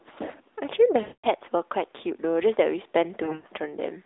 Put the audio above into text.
actually the cats were quite cute though just that we spend too much on them